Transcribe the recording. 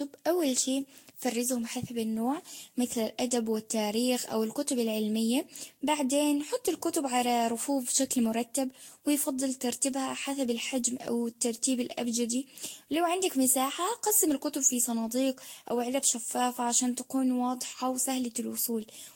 أول شي فرجيهم حسب النوع مثل الأدب والتاريخ أو الكتب العلمية بعدين حط الكتب على رفوف بشكل مرتب، ويفضل ترتيبها حسب الحجم ،أو ترتيب الأبجدي لو عندك مساحة قسم الكتب في صناديق، أو علب شفافة عشان واضحة وسهلة الوصول،